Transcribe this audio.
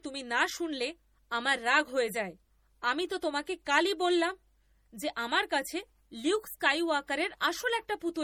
তুমি না শুনলে আমার রাগ হয়ে যায়। আমি তো তোমাকে কালই বললাম যে আমার কাছে লিউক স্কাইওয়াকারের আসল একটা পুতুল